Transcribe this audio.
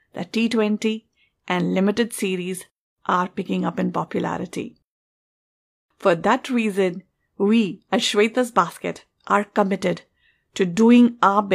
that T20 and limited series are picking up in popularity. For that reason, we at Shweta's Basket are committed to doing our